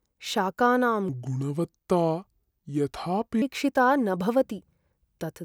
शाकानां गुणवत्ता यथापेक्षिता न भवति, तत्